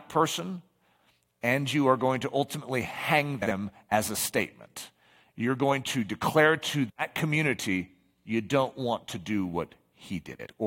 person and you are going to ultimately hang them as a statement. You're going to declare to that community you don't want to do what he did